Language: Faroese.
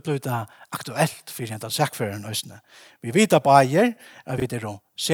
det blitt aktuelt for en av sekføren også. Vi vet at bare er vi der og